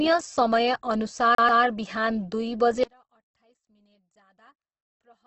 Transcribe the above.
समयअनुसार बिहान दुई बजेर अट्ठाइस मिनेट जाँदा प्रहरी